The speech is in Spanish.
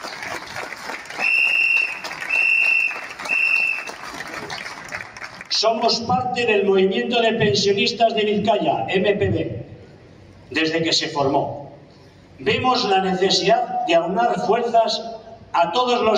Somos parte del movimiento de pensionistas de Vizcaya, MPB, desde que se formó vemos la necesidad de aunar fuerzas a todos los